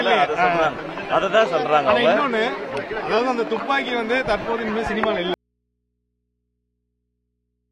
சொல்றாங்க அந்த துப்பாக்கி வந்து தற்போது சினிமால இல்ல